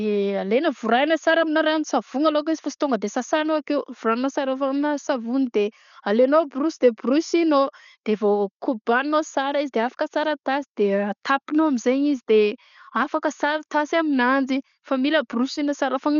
de alegna vorahagna tsara amna ranontsavony alôka izy sy tonga de sasanao akeo voragninao sara amy rano savogny alenao brosy de borosinao de vao kobagninao sara izy de afaka sara tasy de atapinao amnjegny izy de afaka sara tasy aminanjy fa mila borôsigna sara foagna